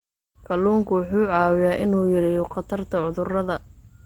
Kalluunku wuxuu caawiyaa inuu yareeyo khatarta cudurrada.